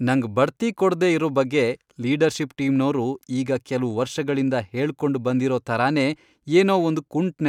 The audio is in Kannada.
ನಂಗ್ ಬಡ್ತಿ ಕೊಡ್ದೇ ಇರೋ ಬಗ್ಗೆ ಲೀಡರ್ಷಿಪ್ ಟೀಮ್ನೋರು ಈಗ ಕೆಲ್ವ್ ವರ್ಷಗಳಿಂದ ಹೇಳ್ಕೊಂಡ್ ಬಂದಿರೋ ಥರನೇ ಏನೋ ಒಂದ್ ಕುಂಟ್ನೆಪ